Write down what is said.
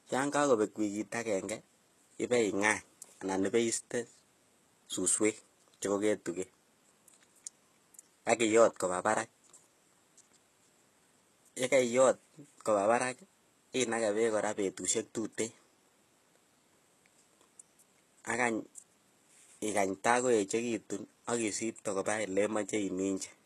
yoon kokobek wikit akeng'e ibei ngany anan ibeiste suswek chekoketuken ak iyot kobaa barak, yekeiyot kobaa barak inakee beek kora betushek tuten ak any ikany takoechekitun isipte kobaa elemoche iminji.